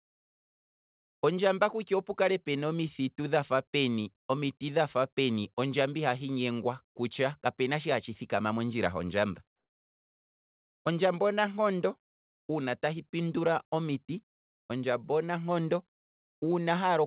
ondjamba kutya opukale pena omithitu dhafa peni, omiti dhafa peni, ondjamba ihahi nyengwa kutya, kapuna shi hatshi thikama mondjila hondjamba, ondjamba onankondo uuna tahi pindula omiti, ondjamba onankondo uuna haala